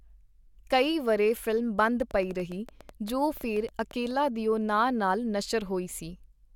ਕਈ ਵਰ੍ਹੇ ਫ਼ਿਲਮ ਬੰਦ ਪਈ ਰਹੀ, ਜੋ ਫੇਰ ਅਕੇਲਾ ਦਿਓ ਨਾਂ ਨਾਲ ਨਸ਼ਰ ਹੋਈ ਸੀ.